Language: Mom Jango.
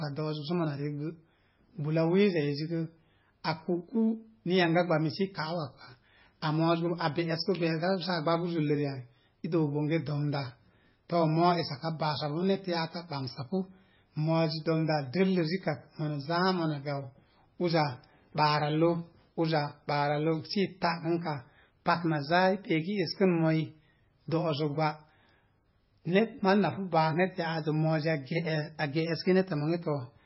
do̱'o̱zək sə mona rek gə, bula wiiza ezi gə a ku'ku ni yanga gbami sii ka'uwak. A mo̱o̱z gə a pe̱'e̱sku pe̱'kawi sə. gbagu zullo ri'ang. i dook bonge domda. To, moo a baasapu net ya'at esak a ɓamsapu, moozi domdaa dəlləz rikak mona zaa mona gau, uza ɓaarallə, uza ɓaarallə sii dakənka. Pak na zaa i pe'ek i eskən mo̱o̱ ii do̱'o̱zə gwa. Net, maz napu baak net ya'atə mo̱o̱zi a ge̱'e̱k a ge̱'e̱ski neta monge to